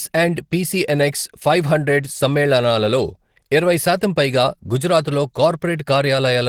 and P CNX five hundred సమ్మేళనాలలో ఇరవై శాతం పైగా గుజరాత్లో కార్పొరేట్ కార్యాలయాలను